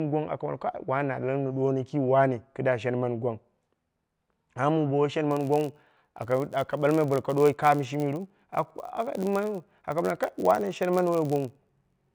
mɨ gwang aka amai ka wane shi gɨn shen mɨ gwang na lamai na ɗuwono ki wane shenmani gwang. Amma mu bo woi shemani gwangnghu aka ɓal aka ɓalmai ka ɗuwo lo kamo sheni shimi ni? Aka aka ɗɨmmaiyu, aka ɓalmai wane shen mani woi gwangnghu,